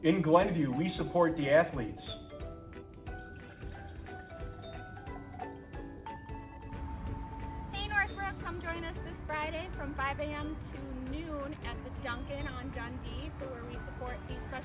In Glenview, we support the athletes. Hey Northbrook, come join us this Friday from 5 a.m. to noon at the Dunkin' on Dundee, so where we support the Special